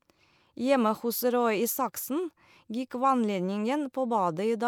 Hjemme hos Roy Isaksen gikk vannledningen på badet i